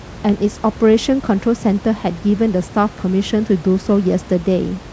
and its operation control centre had given the staff permission to do so yesterday